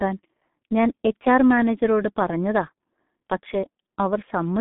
ഞാൻ എച്ച്.ആർ. മാനേജറോട് പറഞ്ഞതാ, പക്ഷെ അവർ